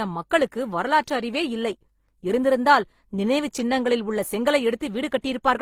நம் மக்களுக்கு வரலாற்று அறிவே இல்லை, இருந்திருந்தால் நினைவுச் சின்னங்களில் உள்ள செங்கலை எடுத்து வீடு கட்டியிருப்பார்களா?